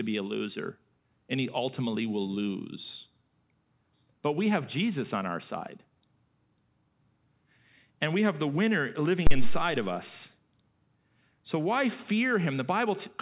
be a loser, and he ultimately will lose. But we have Jesus on our side. And we have the winner living inside of us. So why fear him? The Bible t-